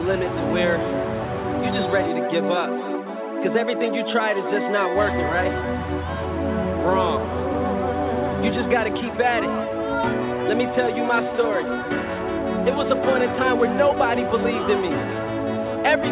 limit to where you're just ready to give up. Cause everything you tried is just not working, right? Wrong. You just gotta keep at it. Let me tell you my story. It was a point in time where nobody believed in me. Everybody